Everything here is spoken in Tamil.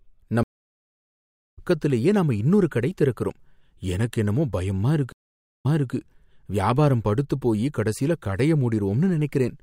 நம்ம பக்கத்துலேயே நாம இன்னொரு கடை திறக்குறோம், எனக்கு என்னமோ பயமா இருக்கு, வியாபாரம் படுத்துப் போயி கடைசில கடைய மூடிருவோம்னு நனைக்கிறேன்.